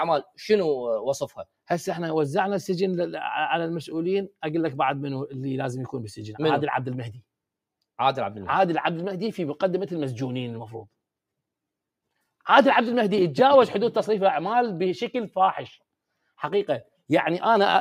الاعمال شنو وصفها؟ هسه احنا وزعنا السجن على المسؤولين اقول لك بعد منو اللي لازم يكون بالسجن عادل عبد المهدي عادل عبد المهدي عادل عبد المهدي في مقدمه المسجونين المفروض عادل عبد المهدي يتجاوز حدود تصريف الاعمال بشكل فاحش حقيقه يعني انا